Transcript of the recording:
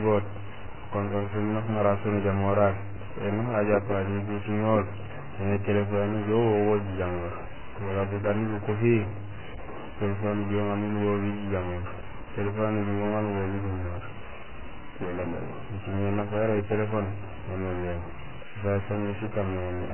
boot, gukankaan so miin nak uŋaral so nujamoral. Ēni uhajo apali ujut uñool, nuŋa étéléfoni nuju uwogool jijamoor wala bugani gukuhiyi, étéléfoon ya nuhé uŋayo nuwogil jijamor, étéléfoon yayu nujumé uŋaar nuwogiil jiñohoor. Ēcimé nafa yara étéléfoon némémééŋ, so sasé sanja si kaan mé ni